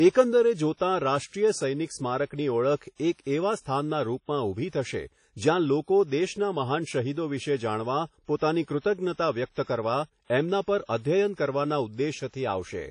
એકંદરે જોતાં રાષ્ટ્રીય સૈનિક સ્મારકની ઓળખ એક એવા સ્થાનના રૂપમાં ઊભી થશે જ્યાં લોકો દેશના મહાન શહીદો વિશે જાણવા પોતાની કૃતજ્ઞતા વ્યકત કરવા એમના પર અધ્યયન કરવાના ઉદ્દેશ્યથી આવશે.